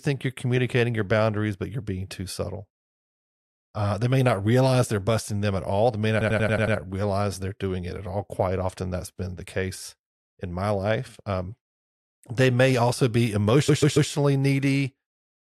think you're communicating your boundaries, but you're being too subtle. Uh, they may not realize they're busting them at all. They may not realize they're doing it at all. Quite often, that's been the case in my life. Um, they may also be emotionally needy,